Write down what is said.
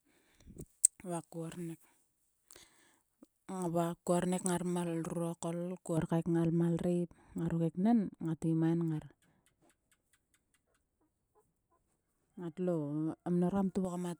Va ko ornek. Ko ornek ngal miarurokol. Ko orkaek ngalmialreip. ngaro keknen ngat gi main ngar ngatlo mnor kam tuvgom a